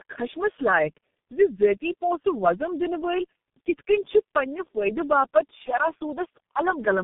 خشمس لایق زِ ذٲتی پونسہٕ وۄزُم دِنہٕ وٲلۍ كِتھ كٔنۍ چھِ پنٛنہِ فٲیدٕ باپت شرح سوٗدس الم گلم